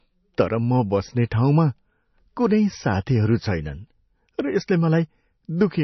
तर म बस्ने ठाउँमा कुनै साथीहरू छैनन् र यसले मलाई दुःखी